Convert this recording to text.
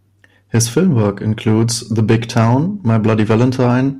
His film work includes "The Big Town", "My Bloody Valentine"